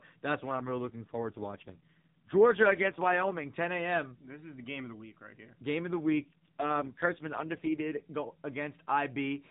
That's one I'm really looking forward to watching. Georgia against Wyoming, 10 a.m. This is the game of the week right here. Game of the week. Um, Kurtzman undefeated go against IB.